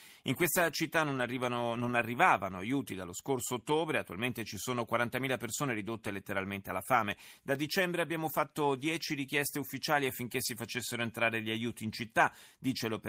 In questa città non, arrivano, non arrivavano aiuti dallo scorso ottobre, attualmente ci sono 40.000 persone ridotte letteralmente alla fame. Da dicembre abbiamo fatto 10 richieste ufficiali affinché si facessero entrare gli aiuti in città, dice